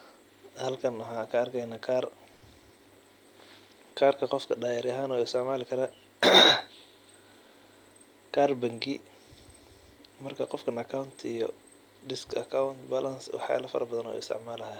Haljan waxan ka arkeyna kaar, kaarka qofka diary[cs[ ahan ayuu u isticmaali kara, kaar bengi marka qofkan account iyo disk account balance waxyaba fara badan ayu u isticmaalaya,